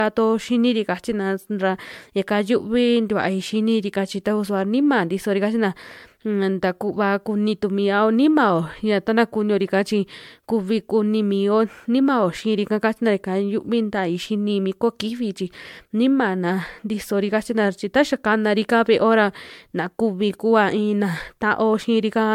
xiniri kachina sra ika yuvii vai xiniiri'ka chi taku suva nima tisori kachina, un ta kuva kuni tu miao nimao ya tana kuniori ika chi, kuvi kunioo nimao xiiri'ka kachina yaka yuvi ntai xini mi kojo kifi chi nimana ntisori kachina ra, chi taxa kanari'ka ve'eo ra na kuvi kua ina taao xiiti'ka,